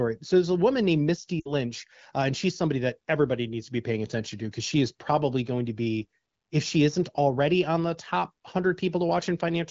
story. So there's a woman named Misty Lynch, uh, and she's somebody that everybody needs to be paying attention to because she is probably going to be, if she isn't already on the top 100 people to watch in financial